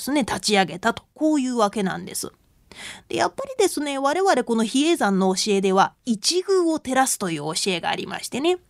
すね、立ち上げたと、こういうわけなんです。でやっぱりですね、我々この比叡山の教えでは、一宮を照らすという教えがありましてね。